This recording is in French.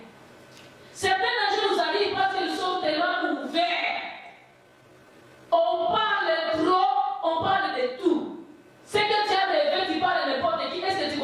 Certains dangers nous arrivent parce qu'ils sont tellement ouverts. On parle trop, on parle de tout. C'est que tu as des tu parles à n'importe qui. Est-ce que tu